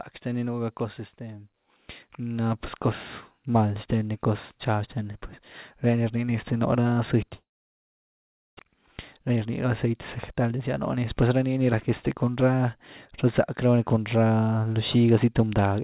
zack xtenny, nú ga cos este ná pues cos mal xtenny cos nxab xtenny pues ré nii rny ni este nú ra zëty’ah ra ni rnii rabá aceite vegetales gy’ah nuuni después ra nii ni rack este cun ra. riwnzack raba ni cun rá xiga zy th bndag,